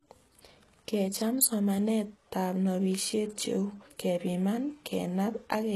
kecham somanetab nobishet cheu; kepiman, kenap ak